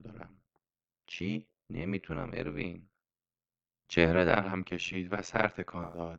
دارم. چی؟ نمیتونم اروین. چهره در هم کشید و سر تکان داد.